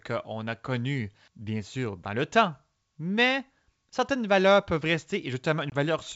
qu'on a connu, bien sûr, dans le temps, mais certaines valeurs peuvent rester, et justement une valeur